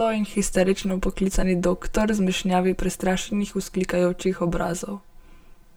in histerično poklicani doktor zmešnjavi prestrašenih, vzklikajočih obrazov.